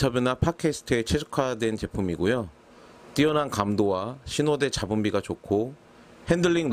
인터뷰나 팟캐스트에 최적화된 제품이고요 뛰어난 감도와 신호대 잡음비가 좋고 핸들링